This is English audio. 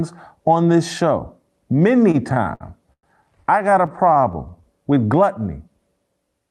on this show, many times. I got a problem with gluttony.